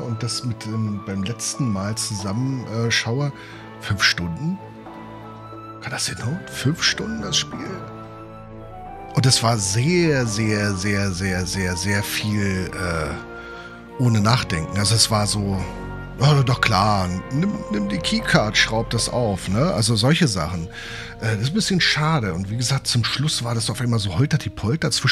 und das mit dem, beim letzten Mal zusammen äh, schaue, fünf Stunden? Kann das hinhauen? Fünf Stunden das Spiel? Und es war sehr, sehr, sehr, sehr, sehr, sehr viel äh, ohne Nachdenken. Also es war so, oh, doch klar, nimm, nimm die Keycard, schraub das auf, ne? Also solche Sachen. Äh, das ist ein bisschen schade. Und wie gesagt, zum Schluss war das auf einmal so holterti-polter